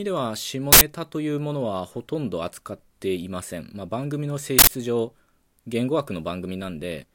では下ネタというものはほとんど扱っていません、まあ、番組の性質上言語学の番組なんで